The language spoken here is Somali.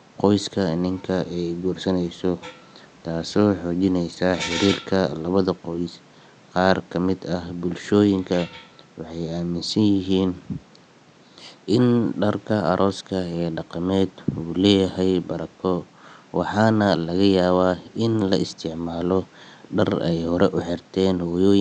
qoyska ninka ay guursaneyso, taasoo xoojinaysa xiriirka labada qoys. Qaar ka mid ah bulshooyinka waxay aaminsan yihiin in dharka arooska ee dhaqameed uu leeyahay barako, waxaana laga yaabaa in la isticmaalo dhar ay horey u xirteen